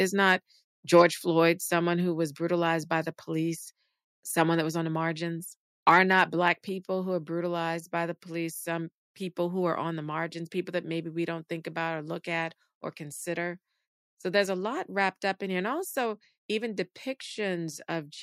is not George Floyd someone who was brutalized by the police? someone that was on the margins? Are not Black people who are brutalized by the police some people who are on the margins, people that maybe we don't think about or look at or consider? So there's a lot wrapped up in here. And also, even depictions of